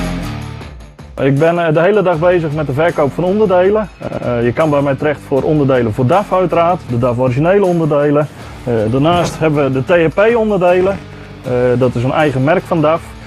Ik ben de hele dag bezig met de verkoop van onderdelen. je kan bij mij terecht voor onderdelen voor DAF uiteraard, de DAF originele onderdelen. daarnaast hebben we de THP onderdelen, dat is een eigen merk van DAF.